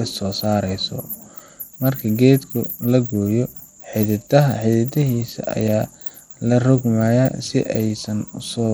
kasoo saaro. Marka geedka la gooyo, xididdadiisa ayaa la rogrogayaa si ay